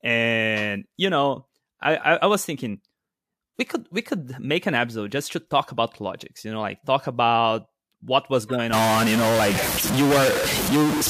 And you know, I, I, I was thinking we could we could make an episode just to talk about logics. You know, like talk about what was going on. You know, like you were you